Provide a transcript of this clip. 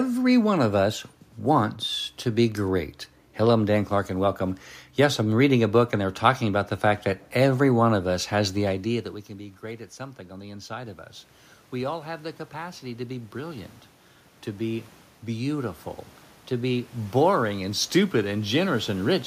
Every one of us wants to be great. Hello, I'm Dan Clark and welcome. Yes, I'm reading a book and they're talking about the fact that every one of us has the idea that we can be great at something on the inside of us. We all have the capacity to be brilliant, to be beautiful, to be boring and stupid and generous and rich